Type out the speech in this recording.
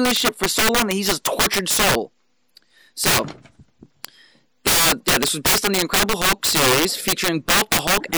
this shit for so long that he's a tortured soul. So, the yeah, this was based on the Incredible Hulk series, featuring both the Hulk